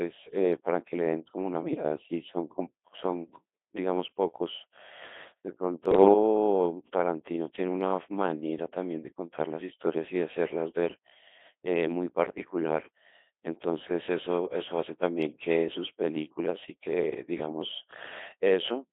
eh, para que le den como una mirada, sí, son, com- son, digamos, pocos. De pronto Tarantino tiene una manera también de contar las historias y de hacerlas ver eh, muy particular. Entonces eso, eso hace también que sus películas y que, digamos, eso